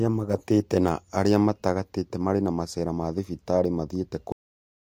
magatĩte na arĩa matagatĩte marĩ na macera ma thibitarĩ mathiĩte